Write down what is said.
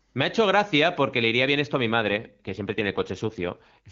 Me ha hecho gracia porque le iría bien esto a mi madre, que siempre tiene el coche sucio,